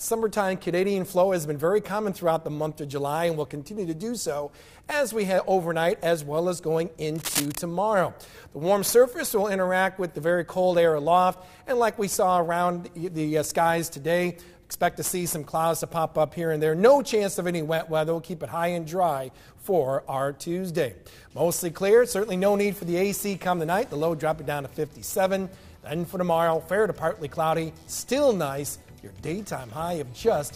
summertime Canadian flow has been very common throughout the month of July and will continue to do so as we head overnight as well as going into tomorrow. The warm surface will interact with the very cold air aloft, and like we saw around the uh, skies today, Expect to see some clouds to pop up here and there. No chance of any wet weather. We'll keep it high and dry for our Tuesday. Mostly clear. Certainly no need for the AC come tonight. The low dropping down to 57. Then for tomorrow, fair to partly cloudy. Still nice. Your daytime high of just